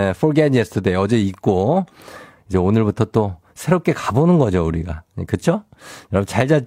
예, Forget Yesterday 어제 잊고 이제 오늘부터 또 새롭게 가보는 거죠 우리가 그쵸? 여러분 잘